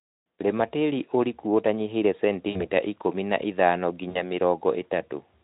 Rĩma tĩri ũriku ũtanyihĩire centimita ikũmi na ithano nginya mĩrongo ĩtatũ.